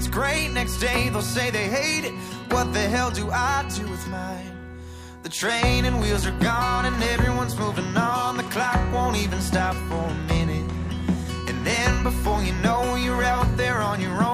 great, next day they'll say they hate it. What the hell do I do with mine? The train and wheels are gone and everyone's moving on The clock won't even stop for a minute And then before you know you're out there on your